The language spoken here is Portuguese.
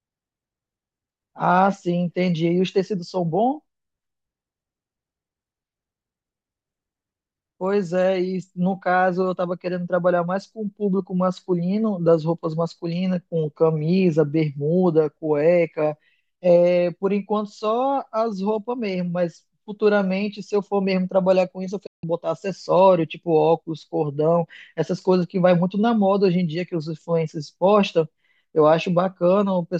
Ah, sim, entendi. E os tecidos são bons? Pois é, e no caso eu estava querendo trabalhar mais com o público masculino, das roupas masculinas, com camisa, bermuda, cueca. É, por enquanto só as roupas mesmo, mas futuramente, se eu for mesmo trabalhar com isso, eu quero botar acessório, tipo óculos, cordão, essas coisas que vai muito na moda hoje em dia, que os influencers postam. Eu acho bacana, o